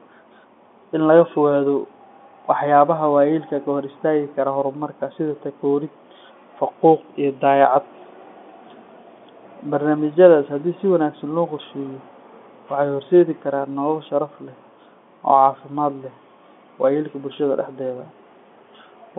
in laga fogaado waxyaabaha waayeelka ka hor istaagi kara horumarka sida takoorid, faquuq, iyo dayacaad. Barnaamijyadaas haddii si wanaagsan loo qorsheeyo, waxay horseedi karaan nolol sharaf leh oo caafimaad leh waayeelka bulshada dhexdeeda.